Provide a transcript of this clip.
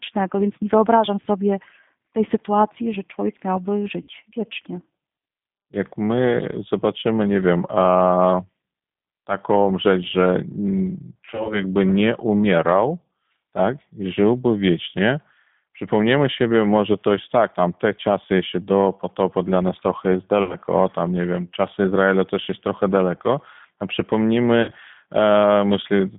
tragicznego, więc nie wyobrażam sobie tej sytuacji, że człowiek miałby żyć wiecznie. Jak my zobaczymy, nie wiem, a taką rzecz, że człowiek by nie umierał, tak, i żyłby wiecznie, przypomnijmy sobie, może to jest tak, tam te czasy jeszcze do potopa dla nas trochę jest daleko, tam nie wiem, czasy Izraelu też jest trochę daleko. A przypomnijmy, e, myślę